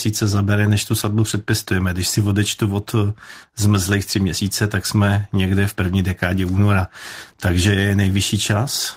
měsíce zabere, než tu sadbu předpěstujeme. Když si odečtu od eh, zmrzlých tři měsíce, tak jsme někde v první dekádě února. Takže je nejvyšší čas,